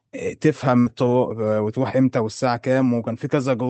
تفهم الطرق وتروح امتى والساعه كام وكان في كذا جروب